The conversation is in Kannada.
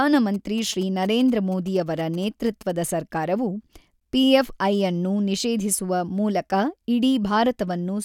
ಪ್ರಧಾನಮಂತ್ರಿ ಶ್ರೀ ನರೇಂದ್ರ ಮೋದಿಯವರ ನೇತೃತ್ವದ ಸರ್ಕಾರವು ಪಿಎಫ್ಐಅನ್ನು ನಿಷೇಧಿಸುವ ಮೂಲಕ ಇಡೀ ಭಾರತವನ್ನು